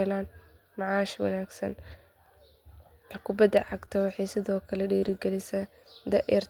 helaan macaash wanaagsan kubadda cagta waxay sidoo kale dhiirrigelisaa da’yarta